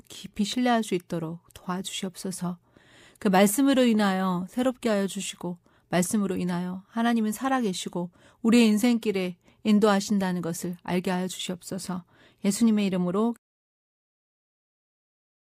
깊이 신뢰할 수 있도록 도와주시옵소서. 그 말씀으로 인하여 새롭게 하여 주시고 말씀으로 인하여 하나님은 살아계시고 우리의 인생길에 인도하신다는 것을 알게 하여 주시옵소서 예수님의 이름으로 기도드립니다.